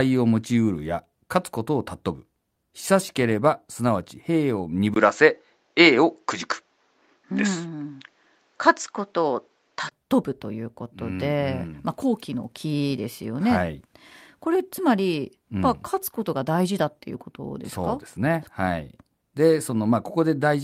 いを持ちうるや、勝つことを尊ぶ。久しければ、すなわち兵を鈍らせ、栄をくじく。です。勝つことを尊ぶということで、まあ、後期の期ですよね。はい、これ、つまり、まあ、勝つことが大事だっていうことですか、うん、そうですね。はい。で、その、まあ、ここで大